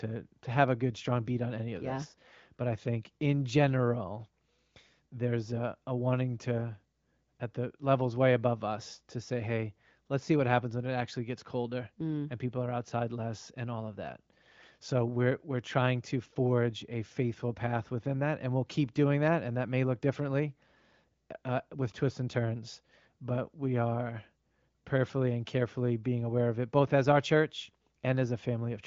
to to have a good strong beat on any of yeah. this. But I think in general, there's a, a wanting to at the levels way above us to say, hey, let's see what happens when it actually gets colder mm. and people are outside less and all of that. So we're we're trying to forge a faithful path within that, and we'll keep doing that, and that may look differently uh, with twists and turns, but we are prayerfully and carefully being aware of it, both as our church and as a family of